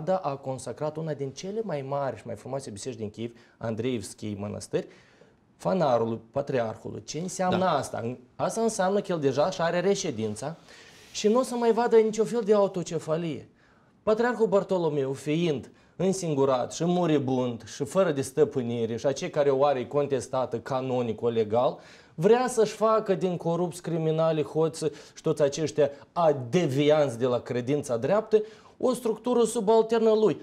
a consacrat una din cele mai mari și mai frumoase biserici din Kiev, Andreevski Mănăstări, fanarul patriarhului. Ce înseamnă da. asta? Asta înseamnă că el deja și are reședința și nu o să mai vadă niciun fel de autocefalie. Patriarhul Bartolomeu, fiind însingurat și muribund și fără de stăpânire și acei care o are contestată canonic, legal, vrea să-și facă din corupți criminali, hoți și toți aceștia adevianți de la credința dreaptă o structură subalternă lui.